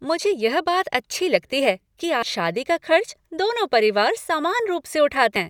मुझे यह बात है अच्छी लगती है कि शादी का खर्च दोनों परिवार समान रूप से उठाते हैं।